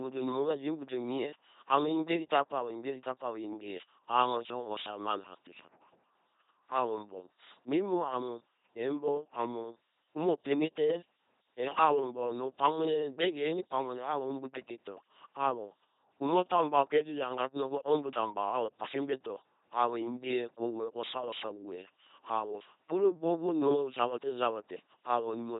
vuvuto imoka jimbuto meah amo inderi tapa awo inderi tapa awo indiea amo jo usa mane atuja ro aja, awo embo nimo amo embo amo umo pemite eh awo embo no pamone deki eni awo humbutokito awo umota humbau ketuja angatonogo ombota humbau awo pasimbeto awo indiea kouve osa - osa ueh awo pure bouvu no javote - javote, awo nimo